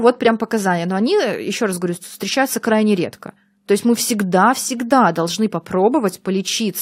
вот прям показания, но они, еще раз говорю, встречаются крайне редко. То есть мы всегда-всегда должны попробовать полечиться